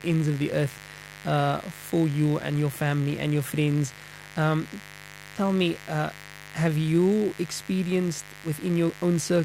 ends of the earth uh, for you and your family and your friends. Um, tell me, uh, have you experienced within your own